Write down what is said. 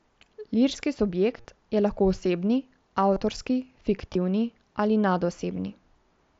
Lirski subjekt je lahko osebni, avtorski, fiktivni ali nadosebni.